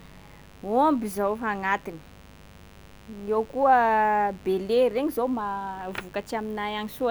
ômby zao fa agnatiny, eo koa bélier, regny zao ma- vokatsy aminay agny soa